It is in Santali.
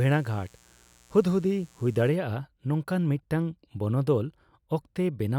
ᱵᱷᱮᱬᱟᱜᱷᱟᱴ ᱦᱩᱫᱦᱩᱫᱤ ᱦᱩᱭᱫᱟᱲᱮᱭᱟᱜ ᱱᱚᱝᱠᱟᱱ ᱢᱤᱫᱴᱟᱝ ᱵᱚᱱᱚᱫᱚᱞ ᱚᱠᱛᱮ ᱵᱮᱱᱟᱣ